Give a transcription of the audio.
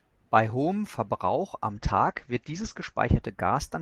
Bei hohem Verbrauch am Tag wird dieses gespeicherte Gas dann